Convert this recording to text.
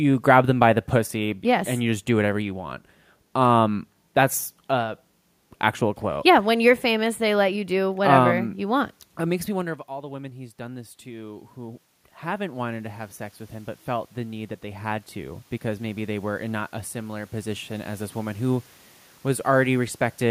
You, grab them by the pussy. Yes. And you just do whatever you want. Um, that's a actual quote. Yeah. When you're famous, they let you do whatever um, you want. It makes me wonder of all the women he's done this to who haven't wanted to have sex with him but felt the need that they had to because maybe they were in not a similar position as this woman who was already respected